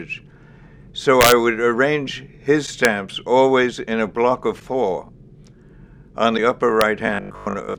So I would arrange his stamps always in a block of four on the upper right hand corner of